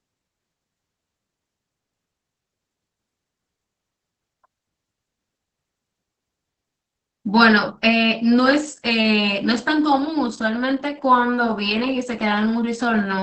Bueno, eh, no es, eh, no es tan común, usualmente cuando vienen y se quedan en un resort,